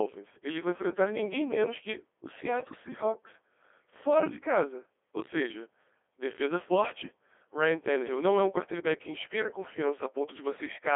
Dolphins. Ele vai enfrentar ninguém menos que o Seattle Seahawks, fora de casa. Ou seja, defesa forte, Ryan Tannehill não é um quarterback que inspira confiança a ponto de você escalar